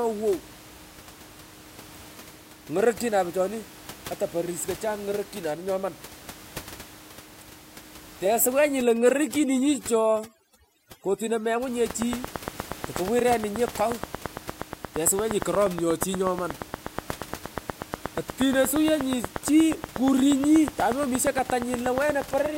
wow kumugh ngarokchina puchoni ata pororis kachan ngorokyinore nyoman mmh tesuwenyi lo ngorokwininyi karamango chi nyaman kim otino suwuyenyi chii kurungi tami omisho katanyi lo wena poronyi